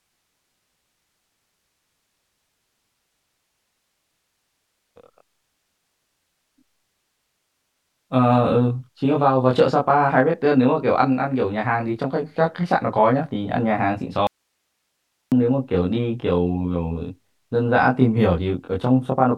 ờ ừ. chính là vào vào chợ Sapa hay biết nếu mà kiểu ăn ăn kiểu nhà hàng thì trong khách các khách sạn nó có nhá thì ăn nhà hàng xịn sò nếu mà kiểu đi kiểu, kiểu dân dã tìm hiểu thì ở trong Sapa nó